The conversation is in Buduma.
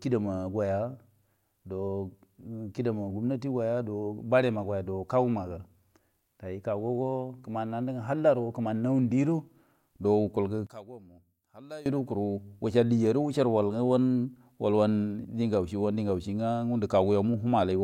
kinda ma goya, dow kidama gumnati goya, dow barema goya, dow kaguma ga day kagugo, kəmani nandə ngwə halla guro kəmani nawu diengwə dow wukulgə kagumə, halla yu guro kuru wucəal diya, wucar wal ngwə wan diengaw cie wan diengaw acie ngwə ngunə kagu yu mu humlay go